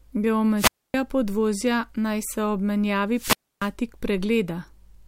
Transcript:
Geometrija podvozja naj se ob menjavi pnevmatik pregleda.